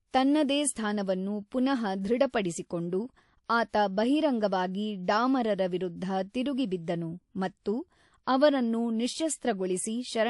ತನ್ನದೇ ಸ್ಥಾನವನ್ನು ಪುನಃ ದೃಢಪಡಿಸಿಕೊಂಡು, ಆತ ಬಹಿರಂಗವಾಗಿ ಡಾಮರರ ವಿರುದ್ಧ ತಿರುಗಿಬಿದ್ದನು ಮತ್ತು ಅವರನ್ನು ನಿಶ್ಶಸ್ತ್ರಗೊಳಿಸಿ